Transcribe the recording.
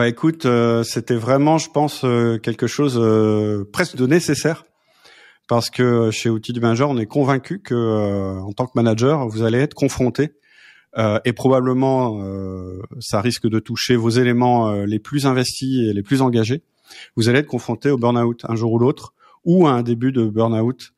Bah écoute, euh, c'était vraiment, je pense, euh, quelque chose euh, presque de nécessaire. Parce que chez Outils du Manager, on est convaincu que, en tant que manager, vous allez être confronté et probablement ça risque de toucher vos éléments les plus investis et les plus engagés. Vous allez être confronté au burn-out un jour ou l'autre ou à un début de burn-out.